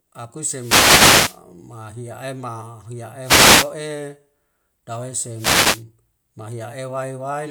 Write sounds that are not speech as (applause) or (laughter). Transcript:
akuse ma (hesitation) ma hiya ehoe dawese mahiya ewaiwaile